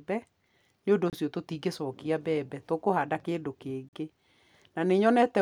nĩ ũndũ ũcio tũtingĩcokia mbembe, tũkũhanda kĩndũ kĩngĩ, na nĩ nyonete